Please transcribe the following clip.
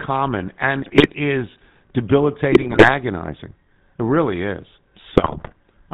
common and it is debilitating and agonizing. It really is. So, I